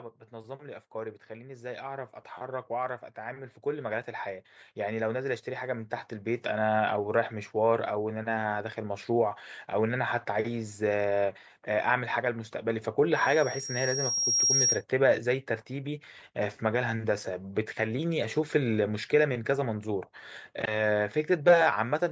بت- بتنظم لي افكاري بتخليني ازاي اعرف اتحرك واعرف اتعامل في كل مجالات الحياه يعني لو نازل اشتري حاجه من تحت البيت انا او رايح مشوار او ان انا داخل مشروع او ان انا حتى عايز آه، آه، اعمل حاجه لمستقبلي فكل حاجه بحس ان هي لازم أكون- تكون مترتبه زي ترتيبي آه، في مجال هندسه بتخليني اشوف المشكله من كذا منظور آه، فكرة بقى عامة